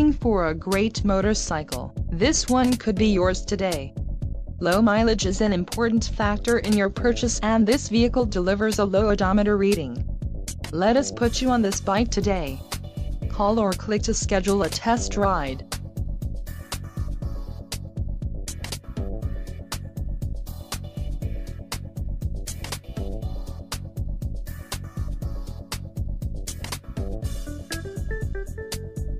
for a great motorcycle, this one could be yours today. Low mileage is an important factor in your purchase and this vehicle delivers a low odometer reading. Let us put you on this bike today. Call or click to schedule a test ride.